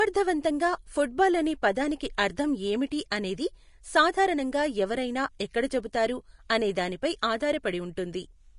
సమర్థవంతంగా, ఫుట్బాల్ అనే పదానికి అర్థం ఏమిటి అనేది సాధారణంగా ఎవరైనా ఎక్కడ చెబుతారు అనే దానిపై ఆధారపడి ఉంటుంది.